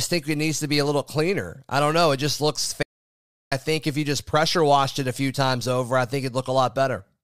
think it needs to be a little cleaner. I don't know. It just looks I think if you just pressure washed it a few times over, I think it'd look a lot better.